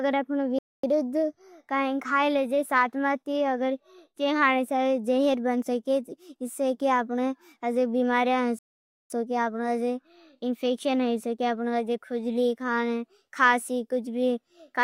अगर आपना विरुद्ध कहें खाये लेजे। सात्माती अगर जे खाने साथ जेहर बन सके। इससे के आपना अजे बिमारे आये सके। अपना जे इंफेक्शन होई सके। अपना जे खुजली खाने खासी कुछ भी